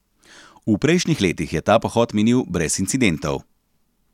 V prejšnjih letih je ta pohod minil brez incidentov.